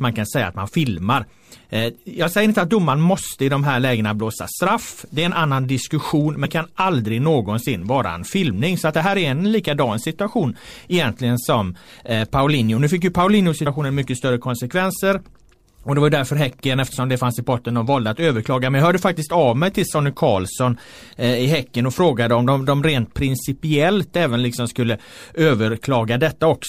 man kan säga att man filmar. Eh, jag säger inte att domaren måste i de här lägena blåsa straff. Det är en annan diskussion, men kan aldrig någonsin vara en filmning. Så att det här är en likadan situation egentligen som eh, Paulinho. Nu fick ju Paulinho-situationen mycket större konsekvenser. Och det var därför Häcken, eftersom det fanns i potten, de valde att överklaga. Men jag hörde faktiskt av mig till Sonny Karlsson eh, i Häcken och frågade om de, de rent principiellt även liksom skulle överklaga detta också.